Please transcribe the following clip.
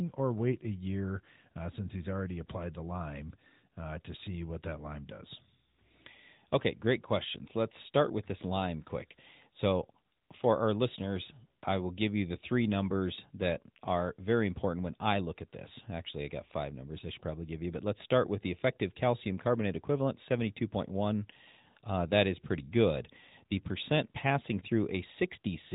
or wait a year uh, since he's already applied the lime uh, to see what that lime does? Okay, great questions. Let's start with this lime quick. So, for our listeners, I will give you the three numbers that are very important when I look at this. Actually, I got five numbers I should probably give you, but let's start with the effective calcium carbonate equivalent, 72.1 uh, that is pretty good. The percent passing through a 60 sieve,